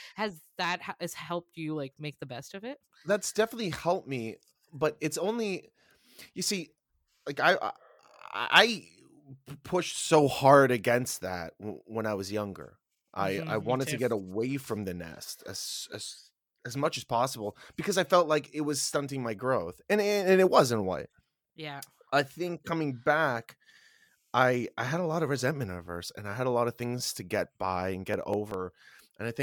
has that has helped you like make the best of it that's definitely helped me but it's only you see like I I, I pushed so hard against that when I was younger. Mm-hmm, I I wanted to get away from the nest as as as much as possible because I felt like it was stunting my growth, and and, and it was not white. Yeah, I think coming back, I I had a lot of resentment of verse, and I had a lot of things to get by and get over, and I